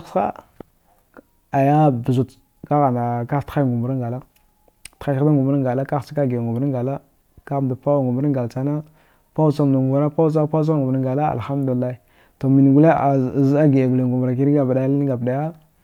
zagh thaya aya bzut kagh ana kagh tghin gomran ngala tghichagh dan gomran ngala, kaghcha ka gi. an gombran ngala kamda pawn gombrangal sana pawchamdan gombran ngala, pawchaghe pawchaghan gombran ngala alhamdulillai to mmengule a zɗa gidan gombra kirkire gabtada